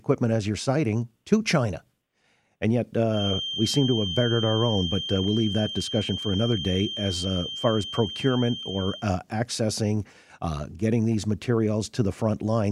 equipment as you're citing to China. And yet uh, we seem to have beggared our own, but uh, we'll leave that discussion for another day as uh, far as procurement or uh, accessing. Uh, getting these materials to the front line,